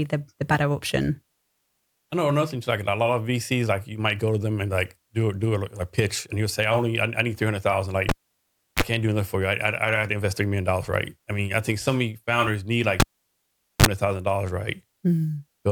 the the better option. I know another thing. Like a lot of VCs, like you might go to them and like do do a, a pitch, and you'll say, "I only I, I need three hundred thousand. Like can't do enough for you. I I, I have to invest three million dollars, right? I mean, I think some founders need like hundred thousand dollars, right? Mm-hmm. Go